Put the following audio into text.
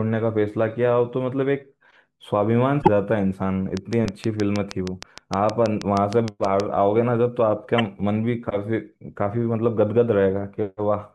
छोड़ने का फैसला किया और तो मतलब एक स्वाभिमान जाता है इंसान इतनी अच्छी फिल्म थी वो आप अन- वहां से बाहर आओगे ना जब तो आपका मन भी काफी काफी मतलब गदगद रहेगा कि वाह